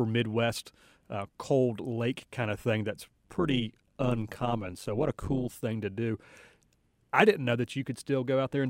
midwest uh, cold lake kind of thing that's pretty uncommon so what a cool thing to do i didn't know that you could still go out there and